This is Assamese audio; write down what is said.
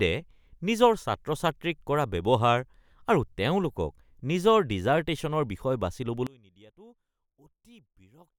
নিজৰ ছাত্ৰ-ছাত্ৰীক কৰা ব্যৱহাৰ আৰু তেওঁলোকক নিজৰ ডিচাৰ্টেশ্যনৰ বিষয় বাছি ল’বলৈ নিদিয়াটো অতি